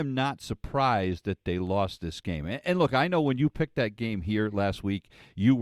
am not surprised that they lost this game. And, and, look, I know when you picked that game here last week, you